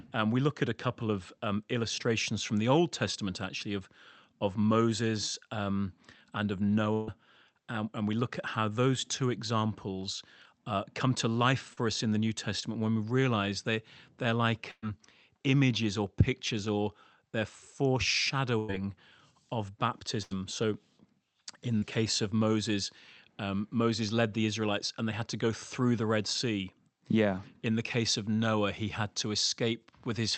And we look at a couple of um, illustrations from the Old Testament, actually, of of Moses um, and of Noah, and, and we look at how those two examples uh, come to life for us in the New Testament when we realize they, they're like um, images or pictures or their foreshadowing of baptism. So, in the case of Moses, um, Moses led the Israelites and they had to go through the Red Sea. Yeah. In the case of Noah, he had to escape with his